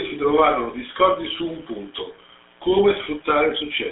si trovarono discordi su un punto: come sfruttare il successo.